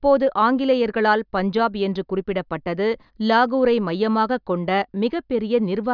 அப்போது ஆங்கிலேயர்களால் பஞ்சாப் என்று குறிப்பிடப்பட்டது லாகூரை மையமாகக் கொண்ட மிகப் பெரிய நிர்வாகப்